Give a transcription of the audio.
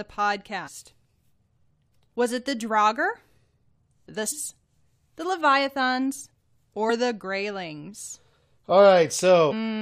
podcast? Was it the Draugr, the Surtlings, the Leviathans, or the Graylings? All right, so